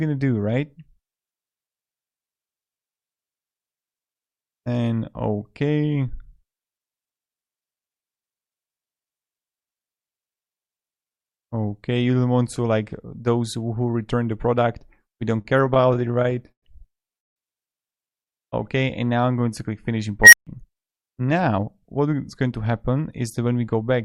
going to do, right? then okay. Okay, you don't want to like those who return the product. We don't care about it, right? Okay, and now I'm going to click finish importing. Now, what is going to happen is that when we go back